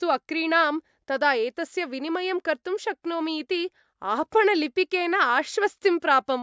अक्रीणाम्, तदा एतस्य विनिमयं कर्तुं शक्नोमि इति आपणलिपिकेन आश्वस्तिं प्रापम्।